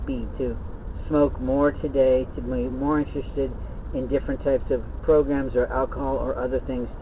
be, to smoke more today, to be more interested in different types of programs or alcohol or other things